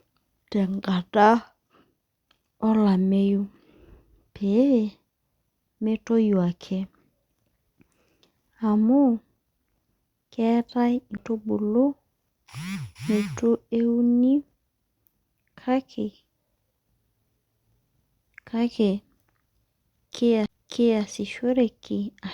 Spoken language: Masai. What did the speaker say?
tenkara olameyu pemetoyu ake amu keetae kaitubulu nitu euni kake keasishoreki